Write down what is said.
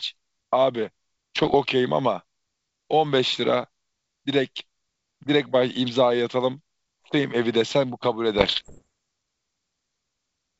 aç. Abi çok okeyim ama on beş lira direkt direkt baş imzayı atalım. Tutayım evi desen bu kabul eder.